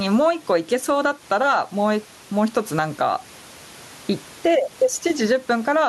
にもう一個行けそうだったら、もうい、もう一つなんか行って、で、7時10分から